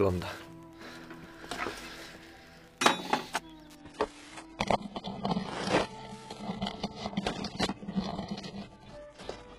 wygląda.